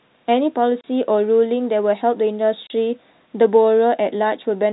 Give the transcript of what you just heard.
any policy or ruling that will help the industry the borrower at large will